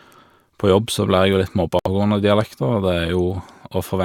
På jobb så blir jeg jo litt mobba på grunn av dialekten, og det er jo å